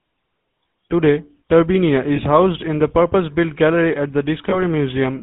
Today, "Turbinia" is housed in a purpose-built gallery at the Discovery Museum,